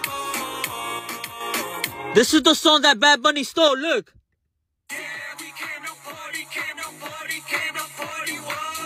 This is the song that Bad Bunny stole, look.